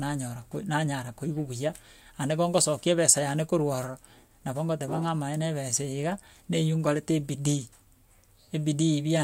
nanyora ko nanyara koigwa buya ande bo ngosokia ebesa yane korwa ororo nabo nkoteba ng'a maene ebesa eye iga, neywo nkorete ebidii, ebidii biane